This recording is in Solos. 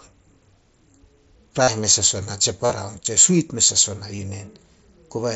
raeh mes as ona, tse para on, tse suit mes as ona yu nen. Kobai,